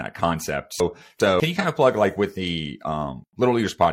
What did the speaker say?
that concept. So can you kind of plug like with the um, Little Leaders